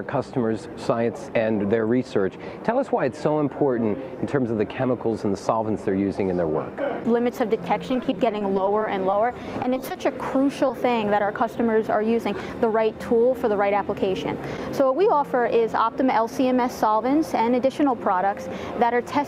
customers' science and their research. Tell us why it's so important in terms of the chemicals and the solvents they're using in their work. Limits of detection keep getting lower and lower, and it's such a crucial thing that our customers are using the right tool for the right application. So what we offer is Optima LCMS solvents and additional products that are tested